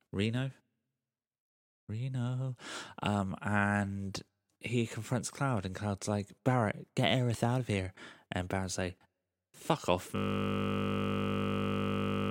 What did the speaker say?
Reno? Reno. Um, and he confronts Cloud, and Cloud's like, Barrett, get Aerith out of here. And Barrett's like, fuck off,